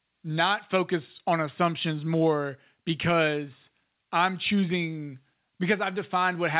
not focus on assumptions more because I'm choosing because I've defined what